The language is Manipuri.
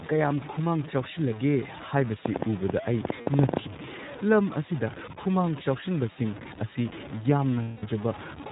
ꯀꯌꯥꯝ ꯈꯨꯃꯥꯡ ꯆꯥꯎꯁꯤꯜꯂꯒꯦ ꯍꯥꯏꯕꯁꯤ ꯎꯕꯗ ꯑꯩ ꯉꯛꯈꯤ꯫ ꯂꯝ ꯑꯁꯤꯗ ꯈꯨꯃꯥꯡ ꯆꯥꯎꯁꯤꯟꯕꯁꯤꯡ ꯑꯁꯤ ꯌꯥꯝꯅ ꯐꯖꯕ